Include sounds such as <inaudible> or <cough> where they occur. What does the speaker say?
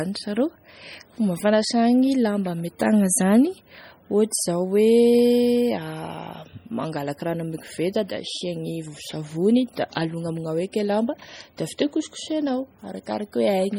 zany sa rô, fomba fanasagny lamba tagna zany ohatry zao hoe <hesitation> mangalaky rano ame koveta, da asiagny vovosavony da alogny amignao eky e lamba da avy teo kosikosenao arakaraky hoe aia gnee